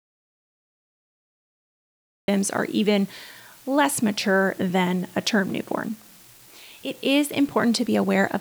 systems are even less mature than a term newborn it is important to be aware of